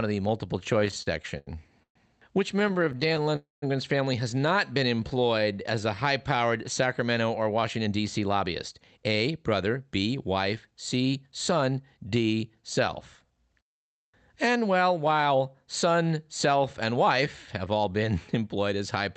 to the multiple choice section. Which member of Dan Lungren's family has not been employed as a high powered Sacramento or Washington, D.C. lobbyist? A. Brother. B. Wife. C. Son. D. Self. And well, while son, self, and wife have all been employed as high